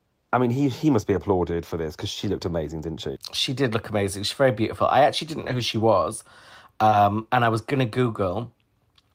I mean, he he must be applauded for this because she looked amazing, didn't she? She did look amazing. She's very beautiful. I actually didn't know who she was, um, and I was gonna Google,